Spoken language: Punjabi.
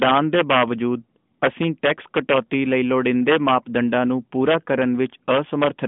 ਦਾਨ ਦੇ ਬਾਵਜੂਦ, ਅਸੀਂ ਟੈਕਸ ਕਟੌਤੀ ਲਈ ਲੋੜੀਦੇ ਮਾਪਦੰਡਾਂ ਨੂੰ ਪੂਰਾ ਕਰਨ ਵਿੱਚ ਅਸਮਰੱਥ